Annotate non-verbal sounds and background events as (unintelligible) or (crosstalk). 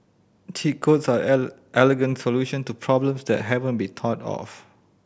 cheat codes are (unintelligible) elegant solution to problems that haven't been thought of